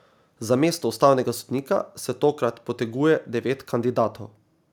Za mesto ustavnega sodnika se tokrat poteguje devet kandidatov.